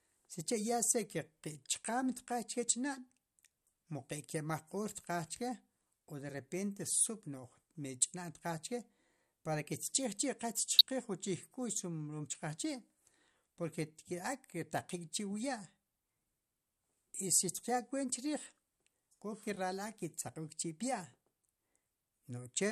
si cha si qi chqam tqajchike chi'nan o qi kemaj q'or tqaj chike o derepente sub' medio chi'na'n tqaj chke para ke cijchi qa tchij wu chikq'ux ron chqejchi porque ke ak' ki' taqiq chi wu ya i si tya kuent chkij koke ral ak' kee tzaqb'il pya nu'